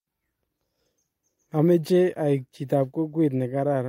ameche aleku chitab kokwet ne kararan